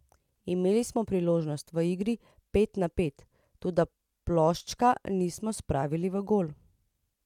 Imeli smo priložnosti v igri pet na pet, toda ploščka nismo spravili v gol.